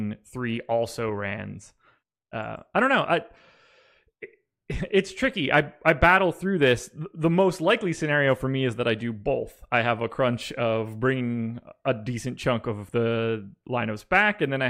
three also rans. Uh, I don't know. I it's tricky. I, I battle through this. The most likely scenario for me is that I do both. I have a crunch of bringing a decent chunk of the lineups back, and then I